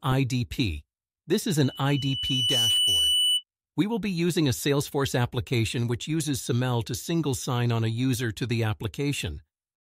IDP. This is an IDP dashboard. We will be using a Salesforce application which uses SAML to single sign on a user to the application.